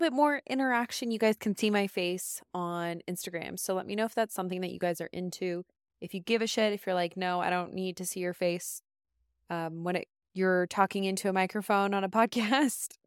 bit more interaction. You guys can see my face on Instagram. So let me know if that's something that you guys are into. If you give a shit, if you're like, no, I don't need to see your face um, when it, you're talking into a microphone on a podcast,